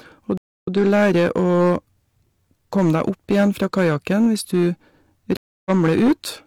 Og du lærer å komme deg opp igjen fra kajakken hvis du ramler ut.